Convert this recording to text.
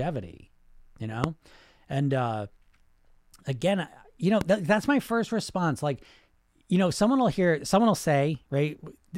longevity, you know? And uh again, you know, th- that's my first response like you know, someone will hear, someone will say, right?